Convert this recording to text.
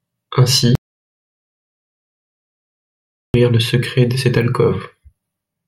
Ainsi, découvrir le secret de cette alcôve.